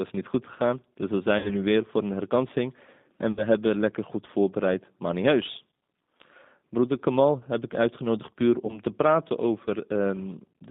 was niet goed gegaan. Dus we zijn er nu weer voor een herkansing. En hebben lekker goed voorbereid Mani Huis. Broeder Kamal heb ik uitgenodigd puur om te praten over ehm,